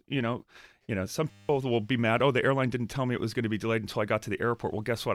you know you know some people will be mad oh the airline didn't tell me it was going to be delayed until i got to the airport well guess what